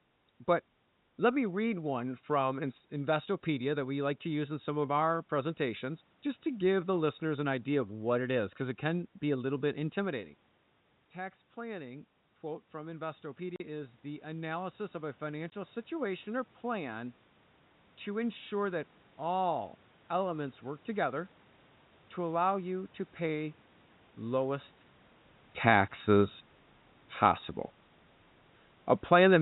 but let me read one from Investopedia that we like to use in some of our presentations just to give the listeners an idea of what it is, because it can be a little bit intimidating. Tax planning quote from Investopedia is the analysis of a financial situation or plan to ensure that all elements work together to allow you to pay lowest taxes possible. A plan that